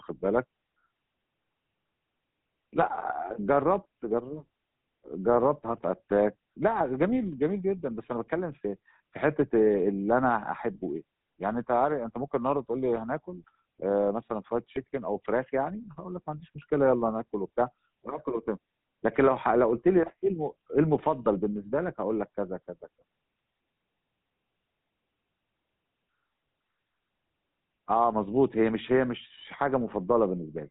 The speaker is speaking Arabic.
واخد بالك لا جربت جربت جربت هارت اتاك لا جميل جميل جدا بس انا بتكلم في في حته اللي انا احبه ايه يعني انت عارف انت ممكن النهارده تقول لي هناكل آه، مثلا فرايد تشيكن او فراخ يعني هقول لك ما عنديش مشكله يلا ناكل وبتاع وناكل وتم لكن لو ح- لو قلت لي لا، ايه الم- إيه المفضل بالنسبه لك هقول لك كذا كذا اه مظبوط هي مش هي مش حاجه مفضله بالنسبه لي